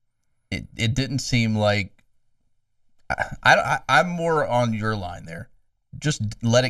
it it didn't seem like I, I I'm more on your line there. Just let it